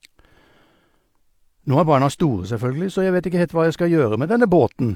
Nå er barna store, selvfølgelig, så jeg vet ikke helt hva jeg skal gjøre med denne båten.